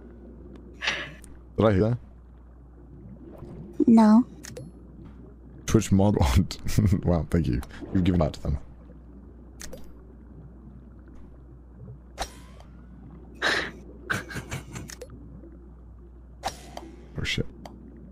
Did I hit there? No. Twitch Mod Squad. wow, thank you. You've given out to them. oh shit.